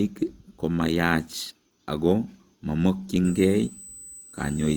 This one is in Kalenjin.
koma yaach ako momokyinkei kanyoiseet